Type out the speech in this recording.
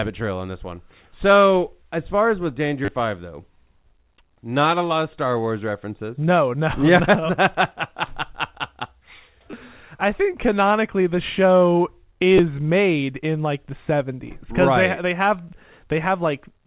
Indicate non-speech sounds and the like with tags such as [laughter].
rabbit trail on this one. So as far as with Danger Five, though, not a lot of Star Wars references. No, no, [laughs] yeah. No. I think canonically the show is made in like the 70s cuz right. they they have they have like